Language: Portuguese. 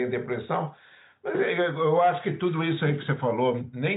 a depressão. Mas eh, eu eu acho que tudo isso aí que você falou, nem